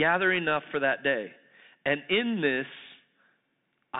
gather enough for that day. And in this,